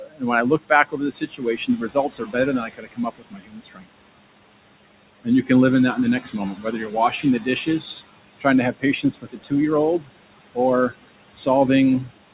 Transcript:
and, when I look back over the situation, the results are better than I could have come up with my human strength. And you can live in that in the next moment, whether you're washing the dishes, trying to have patience with a two year old, or solving